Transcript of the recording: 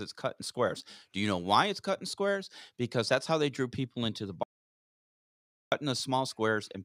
it's cut in squares. Do you know why it's cut in squares? Because that's how they drew people into the bar. cut into small squares, and